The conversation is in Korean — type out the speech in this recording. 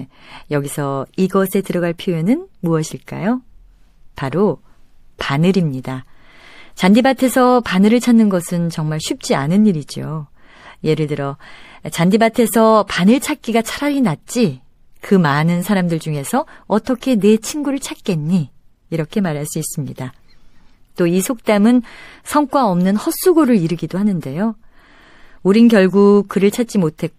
여기서 이것에 들어갈 표현은 무엇일까요? 바로 바늘입니다. 잔디밭에서 바늘을 찾는 것은 정말 쉽지 않은 일이죠. 예를 들어 잔디밭에서 바늘 찾기가 차라리 낫지 그 많은 사람들 중에서 어떻게 내 친구를 찾겠니? 이렇게 말할 수 있습니다. 또 이 속담은 성과 없는 헛수고를 이르기도 하는데요. 우린 결국 그를 찾지 못했고